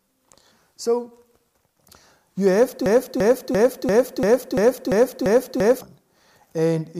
So you have to one. And in